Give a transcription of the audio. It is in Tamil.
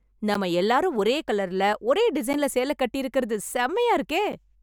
நாம எல்லாரும் ஒரே கலர்ல, ஒரே டிசைன்ல சேலை கட்டியிருக்கறது செமையா இருக்கே..